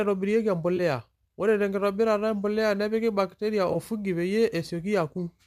naitobirieki empulia. Ore tenkitobirata empulia nepiki bakiteria o fungi peyie esioki akuu.